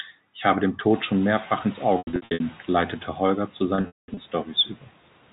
Ich habe dem Tod schon mehrfach ins Auge gesehen, leitete Holger zu seinen Heldenstorys über.